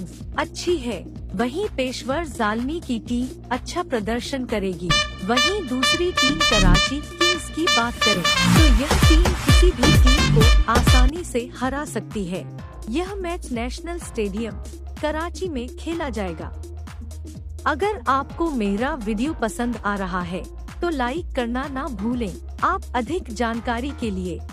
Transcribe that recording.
Kings अच्छी है वहीं पेशवर जालमी की टीम अच्छा प्रदर्शन करेगी वहीं दूसरी टीम कराची किंग्स की बात करें तो यह टीम किसी भी आसानी से हरा सकती है यह मैच नेशनल स्टेडियम कराची में खेला जाएगा अगर आपको मेरा वीडियो पसंद आ रहा है तो लाइक करना ना भूलें आप अधिक जानकारी के लिए